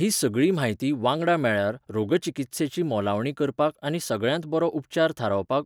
ही सगळी म्हायती, वांगडा मेळ्ळ्यार, रोगचिकित्सेची मोलावणी करपाक आनी सगळ्यांत बरो उपचार थारावपाक